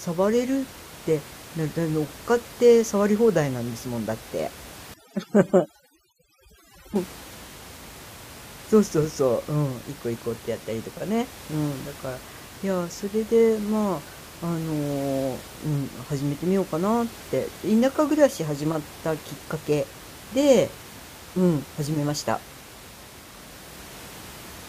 触れるってなる、だ乗っかって触り放題なんですもんだって。うんそうそうそう、うん、行こう行こうってやったりとかね。うん、だから、いや、それで、まあ、あのーうん、始めてみようかなって、田舎暮らし始まったきっかけで、うん、始めました。